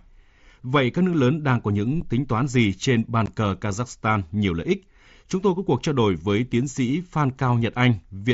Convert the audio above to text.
Vậy các nước lớn đang có những tính toán gì trên bàn cờ Kazakhstan nhiều lợi ích? Chúng tôi có cuộc trao đổi với tiến sĩ Phan Cao Nhật Anh, Viện